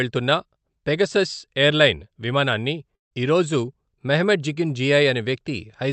వెళ్తున్న Pegasus airline విమానాన్ని ఈరోజు మెహ్మెట్ జికిన్ జిఐ అనే వ్యక్తి